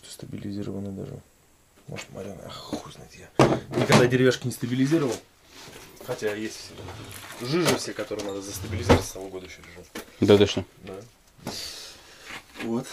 и стабилизированы даже. Может моряны. Ах, хуй знает я. Никогда деревяшки не стабилизировал. Хотя есть жижи все, которые надо застабилизировать с того года еще лежат. Да, точно. Да. Вот.